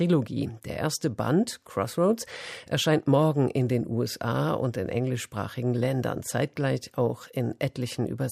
Trilogie. Der erste Band, Crossroads, erscheint morgen in den USA und in englischsprachigen Ländern. Ländern, zeitgleich auch in etlichen